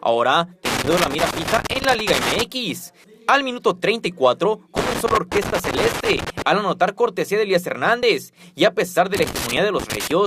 ahora teniendo la mira fija en la Liga MX. Al minuto 34 comenzó la Orquesta Celeste al anotar cortesía de Elías Hernández y a pesar de la hegemonía de los regios,